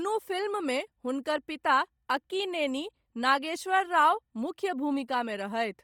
फिल्ममे हुनकर पिता, अक्कीनेनी नागेश्वर राव, मुख्य भूमिकामे रहथि।